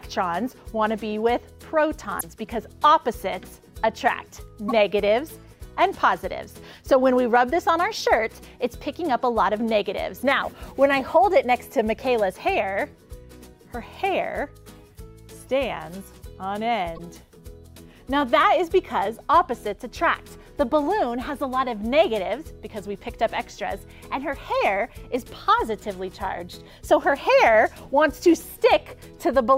electrons wanna be with protons because opposites attract negatives and positives. So when we rub this on our shirt, it's picking up a lot of negatives. Now, when I hold it next to Makayla's hair, her hair stands on end. Now that is because opposites attract. The balloon has a lot of negatives because we picked up extras and her hair is positively charged. So her hair wants to stick to the